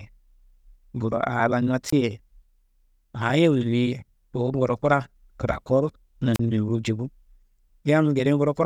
nguro aa laa matti ye, ayiya wulliyi? Wu nguro kuran krakoro nanimia wolji bo, yam gede nguro kura